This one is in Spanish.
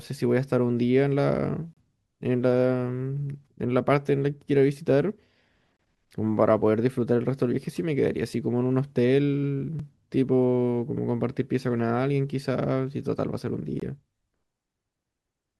sé si voy a estar un día en la, en la, mm, en la parte en la que quiero visitar, como para poder disfrutar el resto del viaje, sí me quedaría así como en un hostel, tipo, como compartir pieza con alguien, quizás, y total va a ser un día.